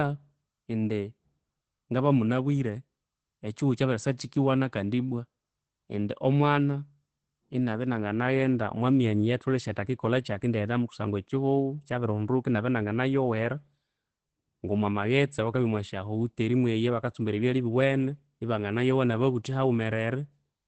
indi ngabamunabwire ekyihugho kyabyiryasa kyikiwana kandibwa indi omwana inabya inanginaghenda omwamyanya eyathalhwe asi athi akikolhakyi, akendighendamu kusangwa ekyihugho kyabirihinduka, inabaya inanginayoghera ngomwamaghetse awakabya omwasyahuteri mweyi eyabakatsumbira ebyalya ebiwene, ibanganayowa nababuthi haghumerere,